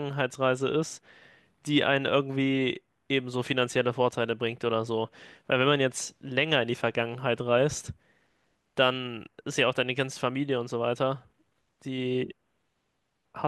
Vergangenheitsreise ist die einen irgendwie ebenso finanzielle Vorteile bringt oder so. Weil wenn man jetzt länger in die Vergangenheit reist, dann ist ja auch deine ganze Familie und so weiter, die hast